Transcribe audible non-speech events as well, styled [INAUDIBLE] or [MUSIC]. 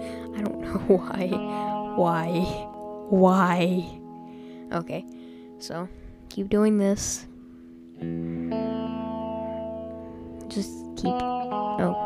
I don't [LAUGHS] know why. Why? Why? Okay. So, keep doing this. Just keep. Oh,